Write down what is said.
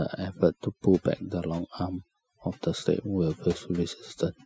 the efforts to pull back the long arm of the State will face resistance